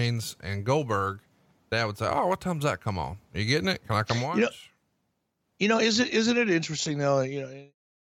Reigns and Goldberg, Dad would say, oh, what time's that come on? Are you getting it? Can I come watch? You know, you know isn't isn't it interesting though? You know, and, and